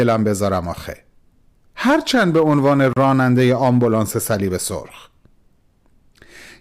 دلم بذارم آخه هرچند به عنوان راننده آمبولانس صلیب سرخ